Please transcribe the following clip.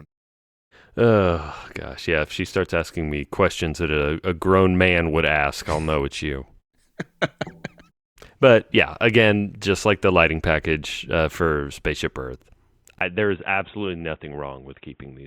Oh gosh, yeah. If she starts asking me questions that a, a grown man would ask, I'll know it's you. but yeah, again, just like the lighting package uh, for Spaceship Earth, I, there is absolutely nothing wrong with keeping these